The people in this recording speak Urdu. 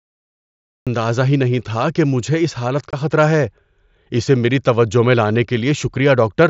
اندازہ ہی نہیں تھا کہ مجھے اس حالت کا خطرہ ہے۔ اسے میری توجہ میں لانے کے لیے شکریہ، ڈاکٹر۔